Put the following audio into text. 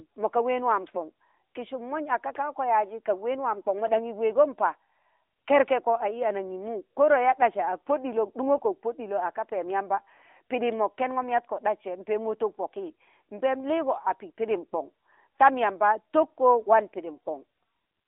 mọ ka ween waam kọṇ. ki sum monj aka ka wako yaazi kak ween waamkon ti sum monj aka ka wako yaazi kak ween waa mkon mo ɗanye ak weegom pa kẹr kẹko a i anangimu koro ya ɗasa ak pod ɗilo ak ɗuṇwuko ak pod ɗilo agka peem yamba pidim mo kẹnọm yat ko ɗas se peem wotuk poki mpeem liigo a ị pidim kọṇ, tam yamba tokko wan pidim kọṇ.